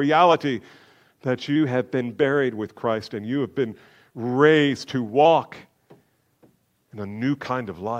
reality that you have been buried with Christ and you have been raised to walk in a new kind of